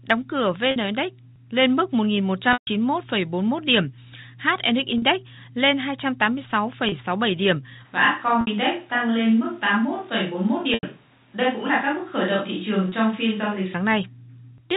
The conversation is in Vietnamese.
đóng cửa VN Index lên mức 1.191,41 điểm, HNX Index lên 286,67 điểm và Upcom Index tăng lên mức 81,41 điểm. Đây cũng là các mức khởi động thị trường trong phiên giao dịch sáng nay. Tiếp